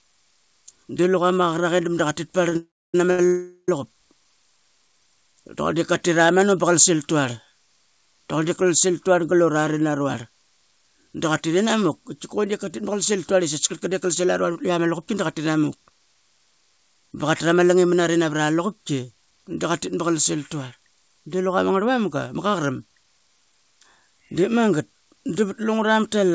qaqaraqa etda katit parlan ama luqap taqur dep katira manu ba qalsel tuarl glurari, narvarl sias karlqa de qalsil dasias qalka dep qatdan inamuk baqa trama langi manari navra luqupki dqatit bqaslsil tuarl de luqa ama ngarmamga ma qaqaram. Dep magat drat lungura ma talak